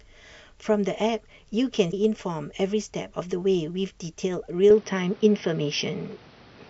from the app you can stay informed every step of the way with detailed real time information